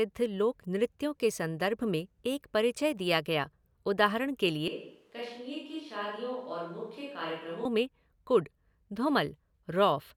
लोक नृत्यों के संदर्भ में एक परिचय दिया गया, उदाहरण के लिए कश्मीर की शादियों और मुख्य कार्यक्रमों में कुड, धुमल, रौफ,